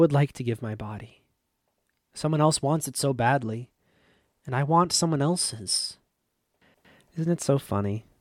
would like to give my body. Someone else wants it so badly, and I want someone else's. Isn't it so funny?